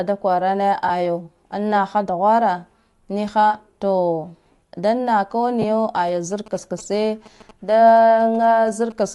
da kwarane ayo, an naha duhwara niha to dan nako niyo ayo zar kskse da zar